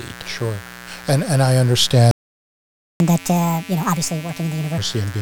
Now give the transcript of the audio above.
Sure, and and I understand that uh, you know obviously working in the university and being